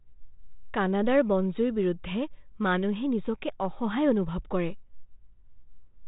কানাডাৰ বন জুইৰ বিৰুদ্ধে মানুহে নিজকে অসহায় অনুভৱ কৰে।